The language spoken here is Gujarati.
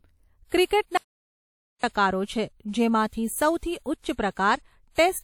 ક્રિકેટના પ્રકારો છે જેમાંથી સૌથી ઉચ્ચ પ્રકાર ટેસ્ટ